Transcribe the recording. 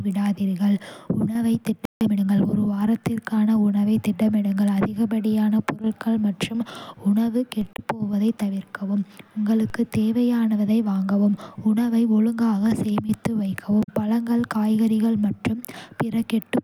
விடாதீர்கள். உணவைத் திட்டமிடுங்கள் ஒரு வாரத்திற்கான உணவைத் திட்டமிடுங்கள், அதிகப்படியான பொருட்கள் மற்றும் உணவு கெட்டுப்போவதைத் தவிர்க்கவும். உங்களுக்குத் தேவையானதை வாங்கவும். உணவை ஒழுங்காக சேமித்து வைக்கவும்: பழங்கள், காய்கறிகள் மற்றும் பிற